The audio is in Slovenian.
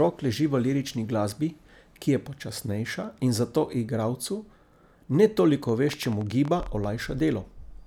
Vzrok leži v lirični glasbi, ki je počasnejša in zato igralcu, ne toliko veščemu giba, olajša delo.